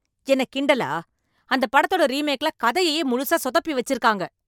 என்ன கிண்டலா? அந்தப் படத்தோட ரீமேக்ல கதையையே முழுசா சொதப்பி வச்சிருக்காங்க.